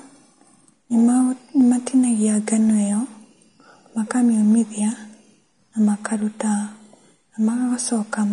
nĩmatinagia ngano ĩo, makamĩũmithia na makaruta, magacoka